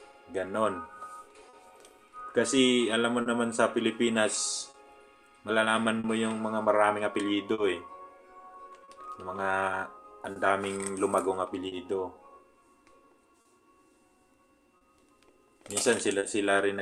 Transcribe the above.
Ganon. Kasi alam mo naman sa Pilipinas, malalaman mo yung mga maraming apelyido eh. Yung mga ang daming lumagong apelyido. Minsan sila-sila rin